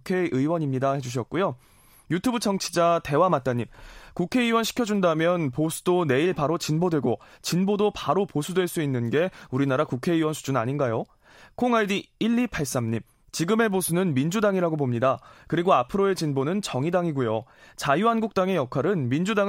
국회의원입니다 해주셨고요. 유튜브 청취자 대화 맞다님. 국회의원 시켜준다면 보수도 내일 바로 진보되고 진보도 바로 보수될 수 있는 게 우리나라 국회의원 수준 아닌가요? 콩 아이디 1283님. 지금의 보수는 민주당이라고 봅니다. 그리고 앞으로의 진보는 정의당이고요. 자유한국당의 역할은 민주당을